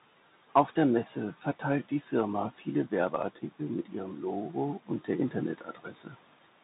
Auf der Messe verteilte die Firma viele Werbeartikel mit ihrem Logo und der Internetadresse.